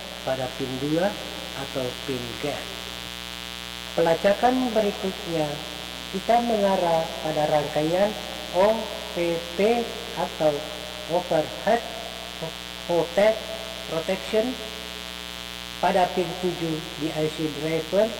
pada pin 2 atau pin gate. Pelacakan berikutnya kita mengarah pada rangkaian OPP atau overhead voltage protection pada pin 7 di IC driver